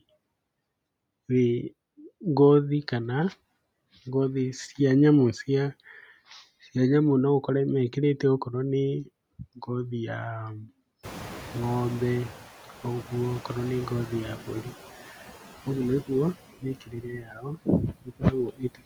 wĩ ngothi, kana ngothi cia nyamũ, cia nyamũ, no ũkore mekĩrĩte okorwo nĩ ngothi ya ng'ombe ũguo, okorwo nĩ ngothi ya mbũri, ũguo nĩguo mĩkĩrĩre yao ĩkoragwo